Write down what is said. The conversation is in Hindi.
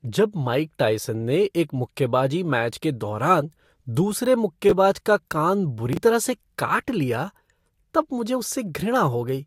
जब माइक टायसन ने एक मुक्केबाजी मैच के दौरान दूसरे मुक्केबाज का कान बुरी तरह से काट लिया तब मुझे उससे घृणा हो गई।